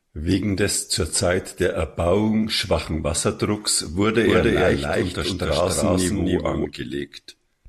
Wegen des zur Zeit der Erbauung schwachen Wasserdrucks wurde er leicht unter Straßenniveau angelegt.